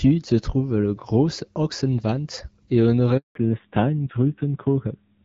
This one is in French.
sud se trouve le Große Ochsenwand et au nord-est, le Steingrubenkogel.